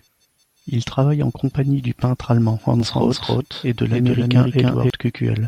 Il travaille en compagnie du peintre allemand Hans Roth et de l’américain Edward Cucuel.